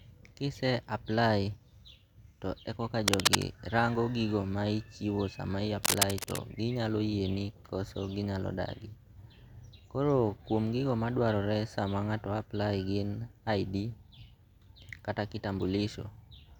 kise apply e koka jogi rango' gigo ma chiwo sama i apply cha to ginyalo yieni koso ginyalo dagi, koro kuom gigo manyalo dwarore sama nga'to apply gin ID kata kitambulisho.